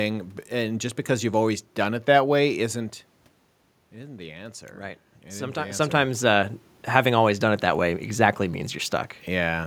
thing. And just because you've always done it that way isn't is isn't the answer, right? Sometimes sometimes uh, having always done it that way exactly means you're stuck. Yeah,